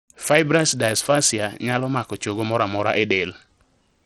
Fibrous dysplasia nyalo mako chogo moramora e del